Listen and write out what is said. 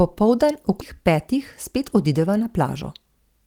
Popoldan, okrog petih, spet odideva na plažo.